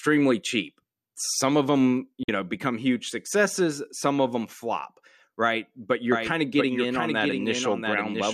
extremely cheap. Some of them, you know, become huge successes. Some of them flop, right? But you're kind of getting in on that initial ground